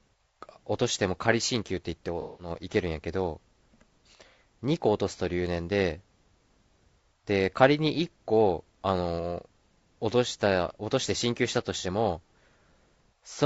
落としても仮進級って言っておの、いけるんやけど、2個落とすと留年で、で、仮に1個、あの、落とした、落として進級したとしても、そ